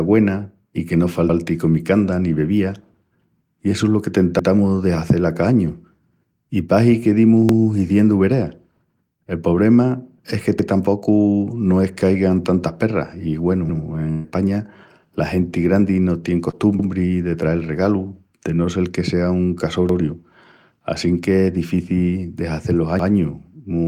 güena i que no falti comicanda ni bebía. I essu es lo que tentamus de hazel a cá añu, i pahi que dimus hiziendu verea. El pobrema es que tapocu no es qu'aigan tantas perras i, güenu, en España la genti grandi no tien costumbri de trael regalus de no sel que sea un casoriu assinque es difici de hazel los añus